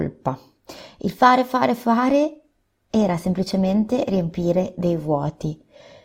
colpa. Il fare, fare, fare era semplicemente riempire dei vuoti.